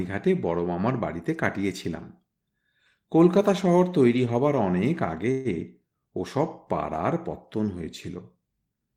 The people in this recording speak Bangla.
কালীঘাটে বড় মামার বাড়িতে কাটিয়েছিলাম কলকাতা শহর তৈরি হবার অনেক আগে ওসব পাড়ার পত্তন হয়েছিল